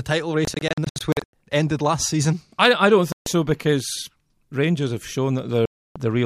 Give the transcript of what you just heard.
title race again? This is where it ended last season. I I don't so because Rangers have shown that they're the real